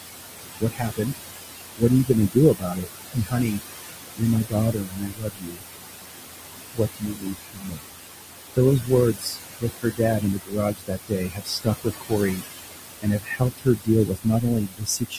What happened? What are you going to do about it? And honey, you're my daughter and I love you. What do you need from me? Those words with her dad in the garage that day have stuck with Cory and have helped her deal with not only the